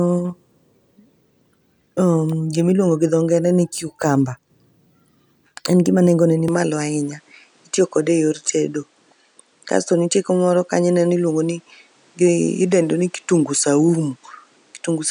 gimiluongo gi dho ngere ni cucumber, en gima nengone nimalo ahinya, itiyo kode eyor tedo, Kasto nitie moro miluongoni, kitungu saumu, kitungu